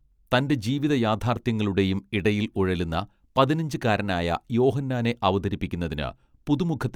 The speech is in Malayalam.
തന്റെ ജീവിത യാഥാർത്ഥ്യങ്ങളുടെയും ഇടയിൽ ഉഴലുന്ന പതിനഞ്ചുകാരനായ യോഹന്നാനെ അവതരിപ്പിക്കുന്നതിന് പുതുമുഖത്തെ